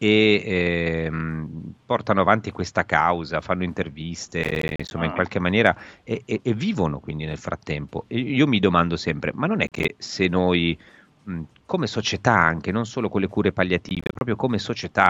e ehm, portano avanti questa causa, fanno interviste, insomma ah. in qualche maniera e, e, e, vivono quindi nel frattempo. E io mi domando sempre, ma non è che se noi come società anche, non solo con le cure palliative, proprio come società,